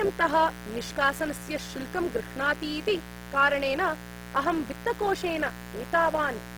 तः निष्कासनस्य शुल्कं गृह्णाति इति कारणेन अहं वित्तकोषेन एतावान्